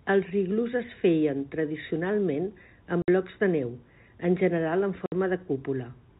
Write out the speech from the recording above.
Els iglús es feien, tradicionalment, amb blocs de neu, en general en forma de cúpula.